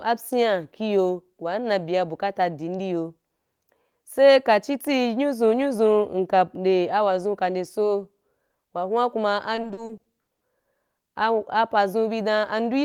apyi iyo wa nna byan “bukata” din iyo. Sai ka chiti nyozu nyozu nka nde a wazun ka nde so, wa hun ra ku ma anppa aua apazu bi dan an’du